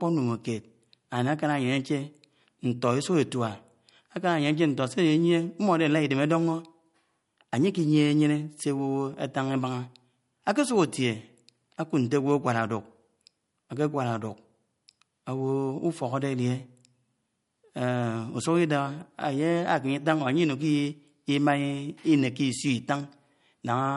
nno̱mskèd ońu̱ àkanà ayèn ache nto esuk etua, àla ídem àdo̱ho̱ ánye iḱiyenekè yené àsuk àtie akud n̄te àgwo̱ ànye àkene ítan ànye ínuki íma ìsio̱ itan naha